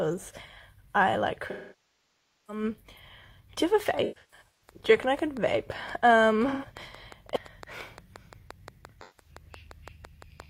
because I like do you have a vape? Do you reckon I could vape? Um,